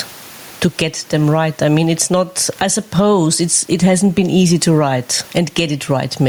to get them right? I mean, it's not, I suppose it's, it hasn't been easy to write and get it right